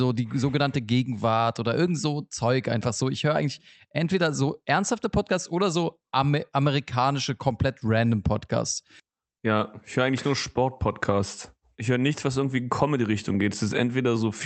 so die sogenannte Gegenwart oder irgend so Zeug einfach so. Ich höre eigentlich entweder so ernsthafte Podcasts oder so Amer amerikanische, komplett random Podcasts. Ja, ich höre eigentlich nur Sport-Podcasts. Ich höre nichts, was irgendwie in Comedy-Richtung geht. Es ist entweder so